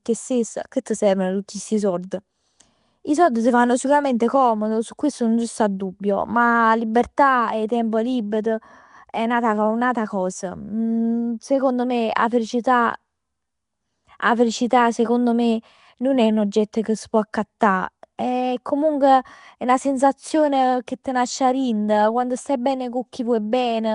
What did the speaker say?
te stess a che t' serven tutt sti sord? 'E sord fanno sulament comodo su questo non ci sta dubbio, ma 'a libertà, 'o tiemp liber è n'ata cosa, n'ata cos. Secondo me 'a felicità, 'a felicità secondo me nun è n'oggetto ca s' pò accattà, è comunque, è 'na sensazione ca t' nasce a'rint, quann staje ben cu chi vuò ben.